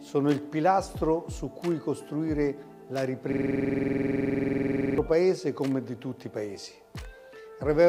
sono il pilastro su cui costruire la ripresa paese come di tutti i paesi.